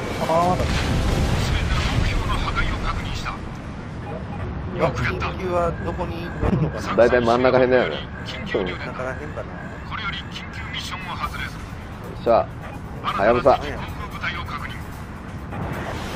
あまだだよくやった球はどこにのかな大体真ん中辺だよね真ん中ら辺かなこれより緊急ミッションを外れずしゃはやぶさ